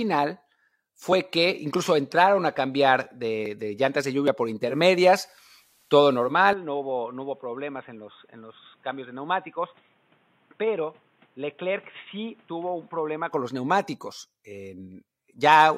final fue que incluso entraron a cambiar de, llantas de lluvia por intermedias, todo normal, no hubo, no hubo problemas en los, en los cambios de neumáticos, pero Leclerc sí tuvo un problema con los neumáticos, ya,